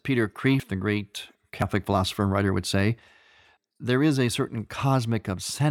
Peter Kreeft, the great Catholic philosopher and writer, would say, there is a certain cosmic